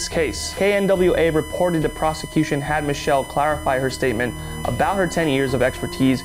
case. KNWA reported the prosecution had Michelle clarify her statement about her 10 years of expertise